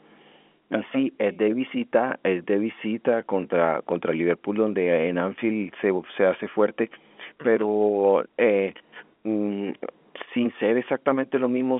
sí, es de visita, es de visita contra, contra Liverpool, donde en Anfield se, hace fuerte, pero eh, mm, sin ser exactamente lo mismo,